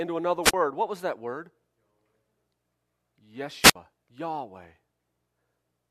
into another word. What was that word? Yeshua. Yahweh.